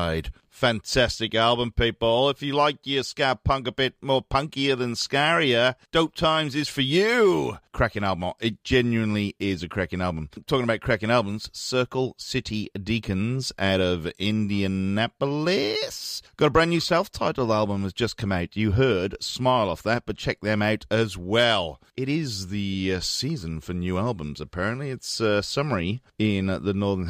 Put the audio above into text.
fantastic album, people. If you like your ska punk a bit more punkier than scarier, Dope Times is for you. Cracking album. It genuinely is a cracking album. Talking about cracking albums, Circle City Deacons out of Indianapolis. Got a brand new self-titled album has just come out. You heard Smile off that, but check them out as well. It is the uh, season for new albums, apparently. It's uh, summery in the Northern